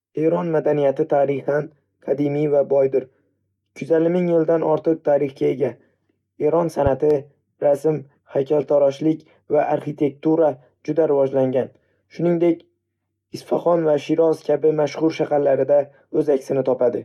Eron madaniyati tarixan qadimiy va boydir, ikki yuz ellik ming yildan ortiq tarixga ega. Eron san'ati, rasm, haykaltaroshlik va arxitektura, juda rivojlangan, shuningdek, Isfahon va Shiroz kabi mashhur shaharlarida o'z aksini topadi.